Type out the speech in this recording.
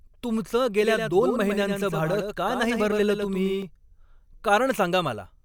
तुमचं गेल्या दोन महिन्यांचं भाडं का नाही भरलेलं तुम्ही? कारण सांगा मला.